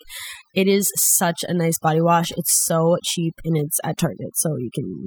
it is such a nice body wash. It's so cheap and it's at Target, so you can